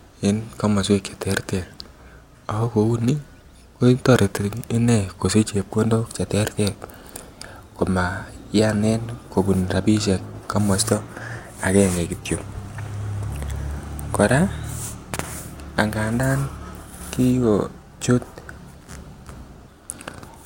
en komoswek che terter ako kouni kotoreti inee kosich chepkondok che terter koma ianen kobun rabishek komosto angenge kityo. Koraa angandan kigochut